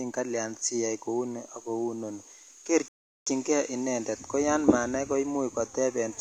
kalyan siyai kouni ak kouu inoni, kerching'e inendet ko yoon manai ko imuch koteb en